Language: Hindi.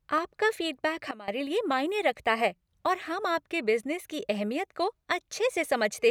आपका फीडबैक हमारे लिए मायने रखता है और हम आपके बिज़नेस की अहमियत को अच्छे से समझते